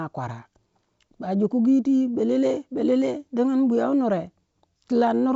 kwara, bajuku yitwi belele balele balele dingin buya wunure tilan